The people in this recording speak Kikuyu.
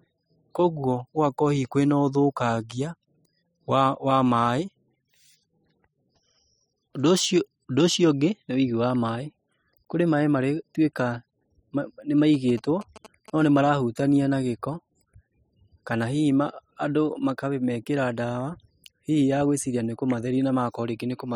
, kogwo gũgakorwo hihi kwĩ na ũthũkangia wa maaĩ. Ũndũ ũcio ũndũ ũcio ũngĩ nĩ ũigi wa maaĩ, kũrĩ maaĩ marĩtuĩka nĩ maigĩtwo no nĩ marahutania na gĩko kana hihi andũ makamekĩra ndawa hihi ya gũĩciria nĩ kũmatheria na magakorwo nĩ